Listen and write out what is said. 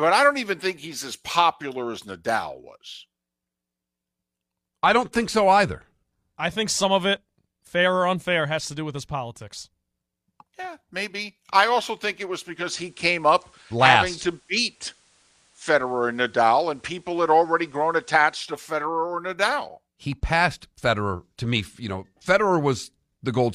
but I don't even think he's as popular as Nadal was. I don't think so either. I think some of it, fair or unfair, has to do with his politics. Yeah, maybe. I also think it was because he came up Last. having to beat Federer and Nadal, and people had already grown attached to Federer or Nadal. He passed Federer to me. You know, Federer was the gold